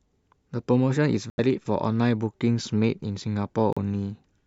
the promotion is valid for online bookings made in Singapore only